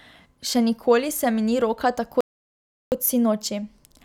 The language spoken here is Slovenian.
Še nikoli se mi ni roka tako kot sinoči.